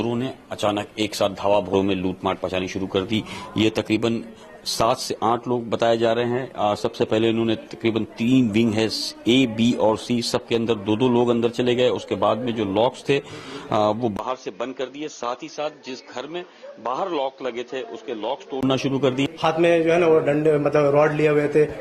ने अचानक एक साथ धावा भोल में लूटमार पचानी शुरू कर दी ये तकरीबन सात से आठ लोग बताए जा रहे हैं आ, सबसे पहले इन्होंने तकरीबन तीन विंग है ए बी और सी सबके अंदर दो दो लोग अंदर चले गए उसके बाद में जो लॉक्स थे आ, वो बाहर से बंद कर दिए साथ ही साथ जिस घर में बाहर लॉक लगे थे उसके लॉक्स तोड़ना शुरू कर दिए हाथ में जो है ना वो डंडे मतलब रॉड लिए हुए थे